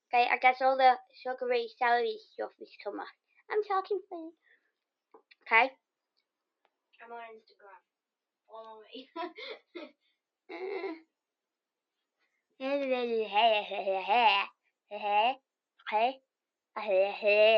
okay, I guess all the sugary celery stuff is come off. I'm talking you. Okay. I'm on Instagram. Follow me. I think.